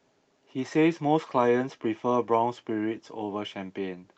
he says most clients prefer brown spirits over champagne